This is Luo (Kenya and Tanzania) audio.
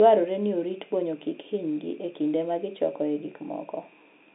Dwarore ni orit bonyo kik hinygi e kinde ma gichokoe gik moko.